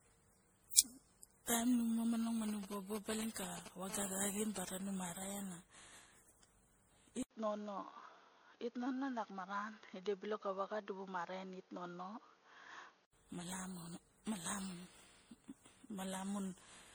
taem ne momonong ma nu bobo baling ka vaga tung bara nu mara en a ait nono it nong lok maran de bulok ka vaga dibu mara en a ait nono ma lamun